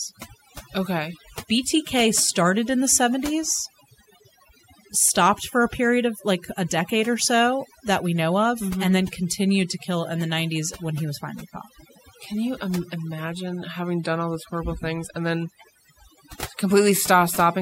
Okay. BTK started in the 70s, stopped for a period of like a decade or so that we know of, mm-hmm. and then continued to kill in the 90s when he was finally caught. Can you um, imagine having done all those horrible things and then completely stop stopping